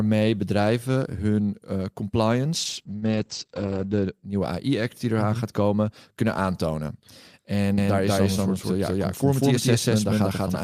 Waarmee bedrijven hun eh, compliance met de nieuwe AI-act die eraan mhm. gaat komen, kunnen aantonen. En daar is dan een soort ja, conformity assessment. Daar gaat er uit